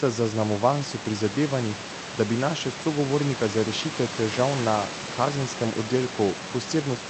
zaznamovan s prizadevanji, da bi našel sogovornika za rešitev težav na kazenskem oddelku, posebno